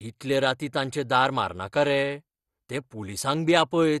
इतले रातीं तांचे दार मारनाका रे. ते पुलिसांक बी आपयत.